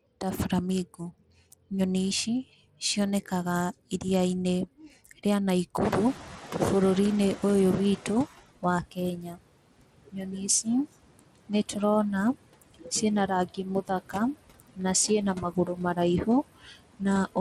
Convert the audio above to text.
ta Flamingo. Nyoni ici cionekaga iria-ini ria Naikuru bũrũri-inĩ ũyũ witũ wa Kenya. Nyoni ici nĩ tũrona ciĩ na rangi mũthaka na ciĩ na magũrũ maraihũ na